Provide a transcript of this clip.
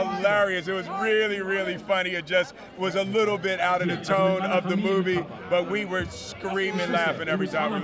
hilarious it was really really funny it just was a little bit out of the tone of the movie but we were screaming laughing every time we